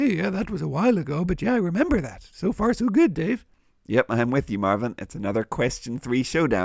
yeah, that was a while ago, but yeah, I remember that. So far, so good, Dave. Yep, I'm with you, Marvin. It's another question three showdown,